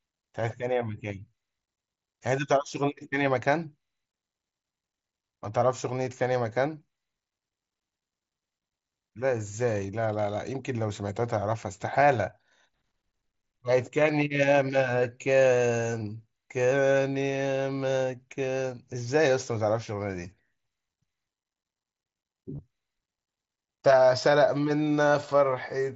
بتاعت ثانية مكان يعني انت بتعرفش اغنية ثانية مكان ما تعرفش اغنية ثانية مكان لا ازاي لا لا لا يمكن لو سمعتها تعرفها استحالة بقت كان يا مكان كان يا مكان ازاي يا اسطى ما تعرفش الاغنية دي بتاع سرق منا فرحتنا